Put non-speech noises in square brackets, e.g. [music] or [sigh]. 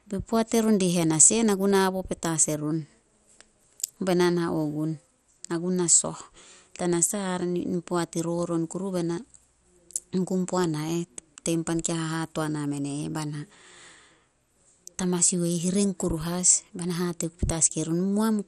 Be poit erun di hen as e eh, na ku nabo petas erun. Be na nao gun, na guna soh. Tanasah hare nin poat i roron kuru [unintelligible] gum poana eh tein pan i hahatoan amen e eh. [unintelligible] Tamasiuh e ih hiring kuru as, be na hate oku petas gue run, "Mu am mu